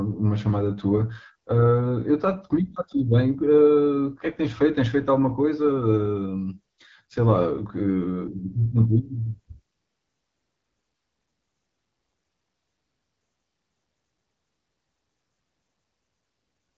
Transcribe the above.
uma chamada tua. Eh, eu tá, comigo está tudo bem. Eh, o que é que tens feito? Tens feito alguma coisa? Eh, sei lá, o que...